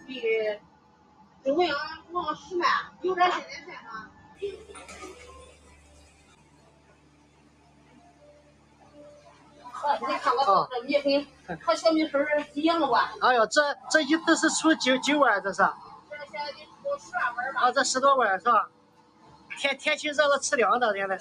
那个那个第中央放十万，有点现在菜吗？你看我做这米粉和小米粉一样了吧？哎呦，这这一次是出几几碗？这是？这现在得出十万碗吧？啊，这十多碗是吧？天天气热了吃凉的，现在